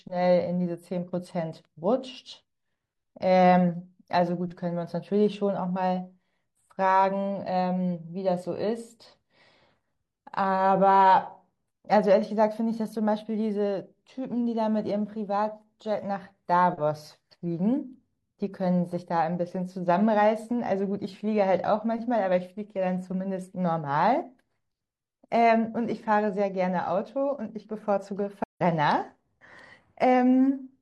schnell in diese 10 Prozent rutscht. Ähm, also gut, können wir uns natürlich schon auch mal fragen, ähm, wie das so ist. Aber, also ehrlich gesagt, finde ich, dass zum Beispiel diese Typen, die da mit ihrem Privatjet nach Davos fliegen, die können sich da ein bisschen zusammenreißen. Also gut, ich fliege halt auch manchmal, aber ich fliege ja dann zumindest normal. Ähm, und ich fahre sehr gerne Auto und ich bevorzuge Verbrenner. Ähm,